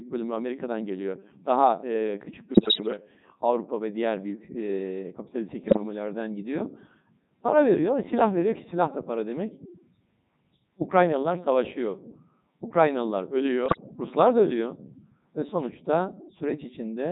büyük bölümü Amerika'dan geliyor. Daha e, küçük bir bölümü Avrupa ve diğer büyük e, kapitalist ekonomilerden gidiyor. Para veriyor ve silah veriyor ki silah da para demek. Ukraynalılar savaşıyor. Ukraynalılar ölüyor. Ruslar da ölüyor. Ve sonuçta süreç içinde